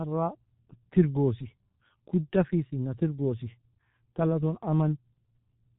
bahara tirgosi kudafisinga tirgosi talaton aman